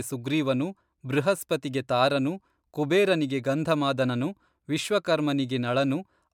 ಸುಗ್ರೀವನು, ಬೃಹಸ್ಪತಿಗೆ ತಾರನು, ಕುಬೇರನಿಗೆ ಗಂಧಮಾದನನು, ವಿಶ್ವಕರ್ಮನಿಗೆ ನಳನು,